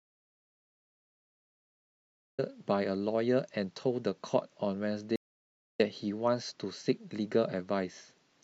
by a lawyer and told the court on Wednesday that he wants to seek legal advice